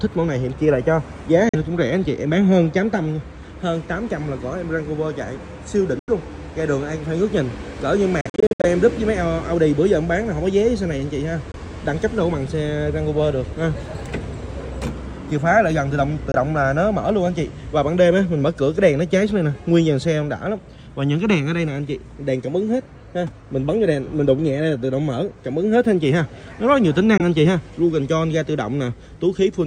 thích món này thì em chia lại cho Giá thì nó cũng rẻ anh chị Em bán hơn 800 Hơn 800 là có em Range Rover chạy Siêu đỉnh luôn ra đường anh phải ngước nhìn cỡ như mạc với BMW với mấy Audi bữa giờ em bán là không có vé xe này anh chị ha đẳng cấp đâu bằng xe Range Rover được ha chìa khóa lại gần tự động tự động là nó mở luôn anh chị và ban đêm á mình mở cửa cái đèn nó cháy xuống đây nè nguyên dàn xe không đã lắm và những cái đèn ở đây nè anh chị đèn cảm ứng hết ha mình bấm cái đèn mình đụng nhẹ đây là tự động mở cảm ứng hết anh chị ha nó rất nhiều tính năng anh chị ha Rugen John ra tự động nè túi khí full